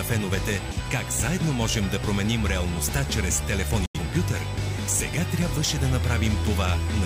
феновете как заедно можем да променим реалността чрез телефон компютър, сега трябваше да направим това